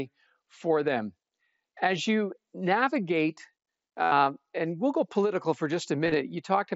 for them. As you navigate, um, and we'll go political for just a minute, you talked